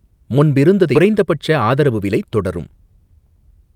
முன்பிருந்ததைப் குறைந்தபட்ச ஆதரவுவிலை தொடரும்